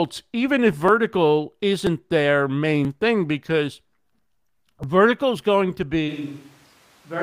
even if vertical isn't their main thing, because vertical is going to be very